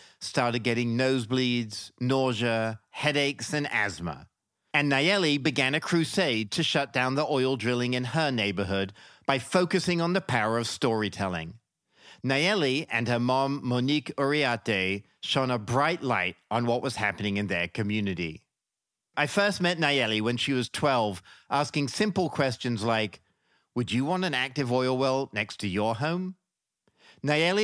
started getting nosebleeds, nausea, headaches, and asthma. And Nalleli began a crusade to shut down the oil drilling in her neighborhood by focusing on the power of storytelling. Nalleli and her mom, Monic Uriarte, shone a bright light on what was happening in their community. I first met Nalleli when she was 12, asking simple questions like Would you want an active oil well next to your home? Nalleli